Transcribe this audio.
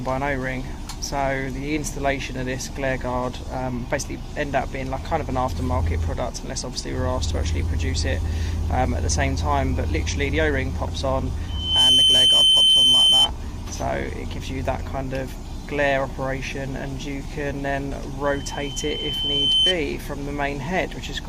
by an o-ring so the installation of this glare guard um, basically end up being like kind of an aftermarket product, unless obviously we're asked to actually produce it um, at the same time. But literally the O-ring pops on and the glare guard pops on like that. So it gives you that kind of glare operation and you can then rotate it if need be from the main head, which is